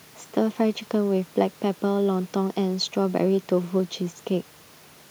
Stir Fry Chicken with Black Pepper Lontong and Strawberry Tofu Cheesecake